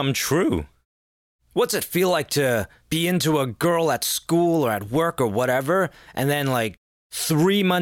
true? what's it feel like to be into a girl at school or at work or whatever, and then like three months